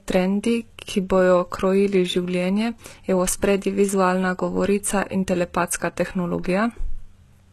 trendi, ki bodo krojili življenje, je v ospredju vizualna govorica in telepatska tehnologija.